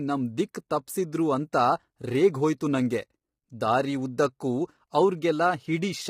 ನಮ್ ದಿಕ್ಕ್ ತಪ್ಸಿದ್ರು ಅಂತ ರೇಗ್ ಹೋಯ್ತು ನಂಗೆ, ದಾರಿ ಉದ್ದಕ್ಕೂ ಅವ್ರ್ಗೆಲ್ಲ ಹಿಡಿ